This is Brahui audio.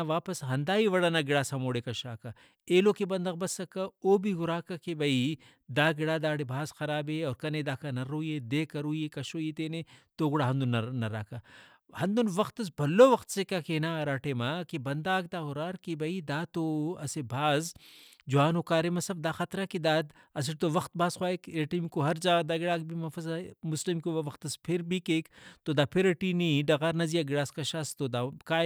واپس ہنداہی وڑ ئنا گڑاس ہموڑے کشاکہ ایلو کہ بندغ بسکہ او بھی ہُراکہ کہ بھئی دا گڑا داڑے بھاز خرابے اور کنے داکا نروئی اے دے کروئی اے کشوئی اے تینے تو گڑا ہندن نراکہ۔ ہندن وختس بھلو وختسے کا کہ ہنا ہرا ٹائما کہ بندغاک تہ ہُرار کہ بھئی دا تو اسہ بھاز جوانو کاریمس اف دا خاطران کہ داد اسٹ تو وخت بھاز خواہک ارٹمیکو ہر جاگہ غا دا گڑاک بھی مفسہ مسٹمیکو وا وختس پِر بھی کیک تو دا پِر ٹی نی ڈغار نا زیہا گڑاس کشاس تو دا کائک